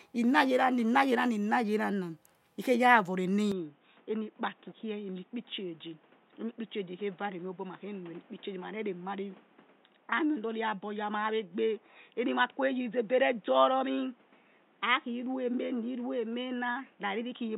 he̱ na ye ra na̱ he̱ na̱ ye̱ ra na̱ he̱ kheya voreni ikpaki ni khei he̱ moi ikpi chaigi e̱khevare meh obor ma khe noi eni̱ ikpi changi eni̱ ikpi changi ekhevare meh obor ma re rey emare amionore agbor yor mai egbe enimakhe ye ezeva ere zoromi akhi rue emena he rue emena rari ri khi